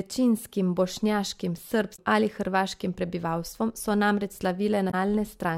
večinskim bošnjaškim, srbskim ali hrvaškim prebivalstvom so namreč slavile nacionalne